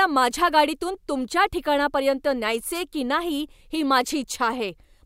माझ्या गाडीतून तुमच्या ठिकाणापर्यंत न्यायचे की नाही, ही माझी इच्छा आहे.